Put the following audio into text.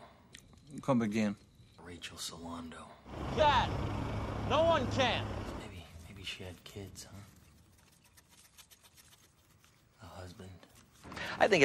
Come again. Rachel Solando. that. No one can. Maybe, maybe she had kids, huh? A husband. I think